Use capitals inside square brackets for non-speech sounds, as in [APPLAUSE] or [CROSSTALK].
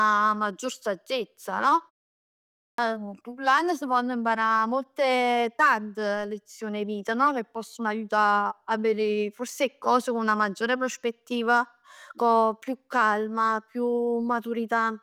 'na maggior saggezza no? [HESITATION] Cu l'ann mparà molte, tante lezioni 'e vita no? Che possono aiuta a vedè forse 'e cose cu 'na maggiore prospettiva, co più calma, co più maturità.